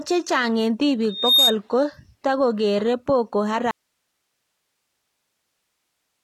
chechang en tibiik 100 ko takokeree Boko Haram